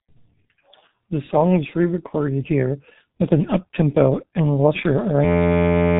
The song was re-recorded here with an uptempo and lusher arrangement.